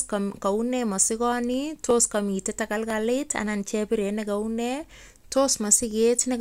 kou ne mosigoni? Tos komi tagolgolet ne kou nee? Tos mosiget ne